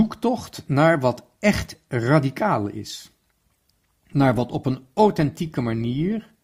zoektocht naar wat echt radicaal is. Naar wat op een authentieke manier